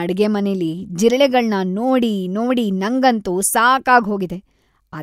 ಅಡ್ಗೆಮನೆಲಿ ಜಿರಳೆಗಳ್ನ ನೋಡಿ ನೋಡಿ ನಂಗಂತೂ ಸಾಕಾಗ್ ಹೋಗಿದೆ..ಅದೆಷ್ಟ್